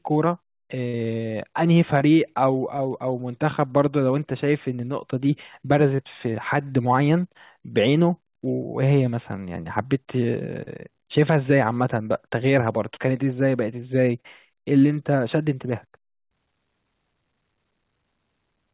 كورة آه، انهي فريق او او او منتخب برضو لو انت شايف ان النقطة دي برزت في حد معين بعينه وهي مثلا يعني حبيت آه، شايفها ازاي عامة بقى تغييرها برضو كانت ازاي بقت ازاي ايه اللي انت شد انتباهك